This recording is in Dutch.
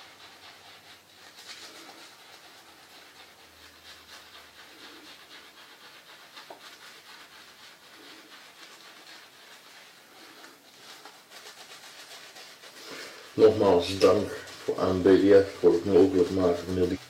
Nogmaals dank aan BDF voor het mogelijk maken van